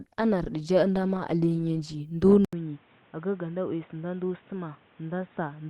anarɗicha ɚnda alenya nji ndo nunyi aka ganda uya sɚnda ndo sɚma, nda sa